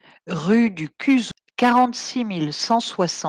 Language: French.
Rue du Cuzoul, quarante-six mille cent soixante